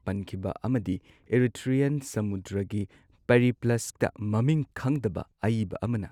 ꯄꯟꯈꯤꯕ ꯑꯃꯗꯤ ꯏꯔꯤꯊ꯭ꯔꯤꯌꯟ ꯁꯃꯨꯗ꯭ꯔꯒꯤ ꯄꯦꯔꯤꯄ꯭ꯂꯁꯇ ꯃꯃꯤꯡ ꯈꯪꯗꯕ ꯑꯏꯕ ꯑꯃꯅ